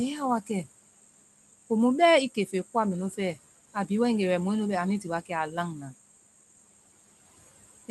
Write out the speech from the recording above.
kpɛɛya wa kɛ komu bɛɛ i keefa kuwa mɛnu fɛɛ a bihi waegee wɛ mɔɛ nu wa kɛ a lanna. ya